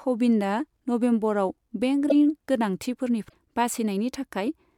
हभिन्दआ नभेम्बराव बेंक रिपर्टिं गोनांथिफोरनिफ्राय बासिनायनि थाखाय